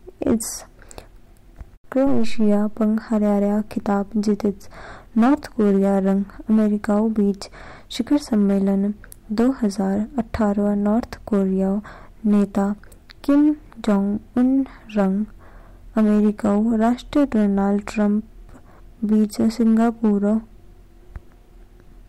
इस क्रोएशिया पंग हरयाया खिताब जीतेच। नॉर्थ कोरिया रंग अमेरिकाऊ बीच शिखर सम्मेलन दो हजार अट्ठारहऊ नॉर्थ कोरियाऊ नेता किम जोंग-उन रंग अमेरिकीऊ राष्ट्रपति डोनाल्ड ट्रम्पऊ बीचो सिंगापुरऊ